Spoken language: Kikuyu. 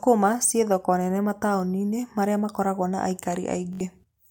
Thũkũma ci thoko nene mataũni-inĩ marĩa makoragwo na aikari aingĩ.